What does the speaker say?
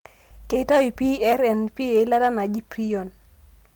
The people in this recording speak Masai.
keitayu PRNP eilata naji prion.